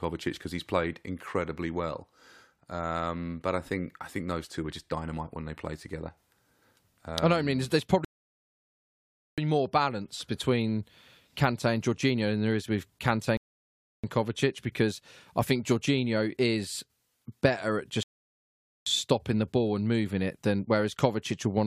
Kovacic because he's played incredibly well. Um, but I think I think those two are just dynamite when they play together. Um, I know I mean. There's, there's, probably more balance between Kante and Jorginho than there is with Kante and Kovacic because I think Jorginho is better at just stopping the ball and moving it than whereas Kovacic will want